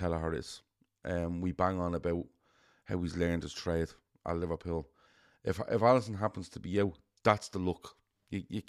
Kelleher is. Um, we bang on about how he's learned his trade at Liverpool. If if Alisson happens to be out, that's the look. You, you